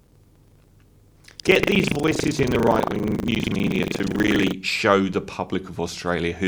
get these voices in the right wing news media to really show the public of Australia who